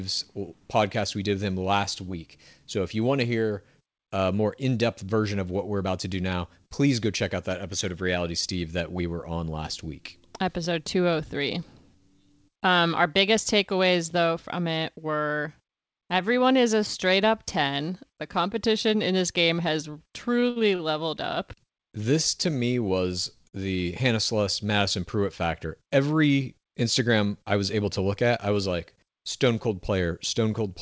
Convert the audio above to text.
podcast we did with him last week. So if you want to hear a more in depth version of what we're about to do now, please go check out that episode of Reality Steve that we were on last week. Episode 203. Um, our biggest takeaways, though, from it were Everyone is a straight up 10. The competition in this game has truly leveled up. This to me was the Hannah Celeste Madison Pruitt factor. Every Instagram I was able to look at, I was like, Stone Cold player, Stone Cold